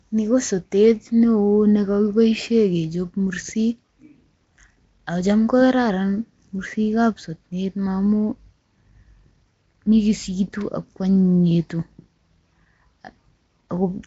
Ni kosotet neo nekokiboisien kechob mursik. Chamkokararan mursik ab sotet amun nyigisitu ago anyinyitu.